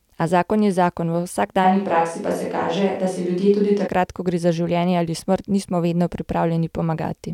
A zakon je zakon, v vsakdanji praksi pa se kaže, da si ljudje tudi takrat, ko gre za življenje ali smrt, nismo vedno pripravljeni pomagati.